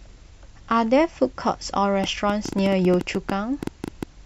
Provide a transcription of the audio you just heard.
are there food courts or restaurants near Yio Chu Kang